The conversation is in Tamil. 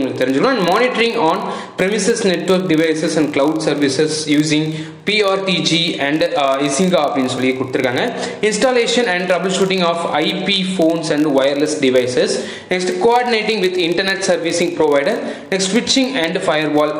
உங்களுக்கு தெரிஞ்சிடும் and monitoring on premises network devices and cloud services using PRTG and Icinga அப்படின்னு சொல்லி கொடுத்துருக்காங்க installation and trouble shooting of IP phones and wireless devices next coordinating with internet servicing provider next ஸ்விட்சிங் அண்ட் ஃபயர் வால்